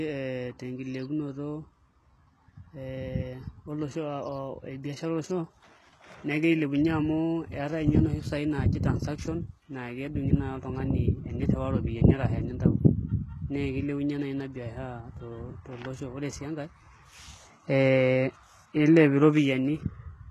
tenkilepunoto e biashara esimu negira ailepunye amu eetai inye inoshi pisaai naaji transaction naa kedung'i naa oltung'ani enirriwaa iropiyiani ashu enintau naa kilepunyie naai ina biashara tolosho, ore sii enkae ee iilep iropiyiani